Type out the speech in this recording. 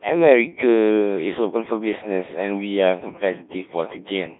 America is open for business and we are competitive once again